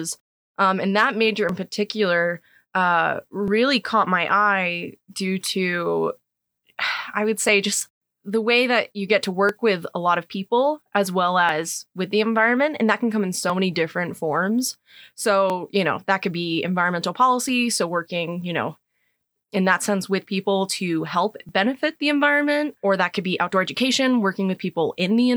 Um, and that major in particular uh, really caught my eye due to, I would say, just the way that you get to work with a lot of people as well as with the environment and that can come in so many different forms so you know that could be environmental policy so working you know in that sense with people to help benefit the environment or that could be outdoor education working with people in the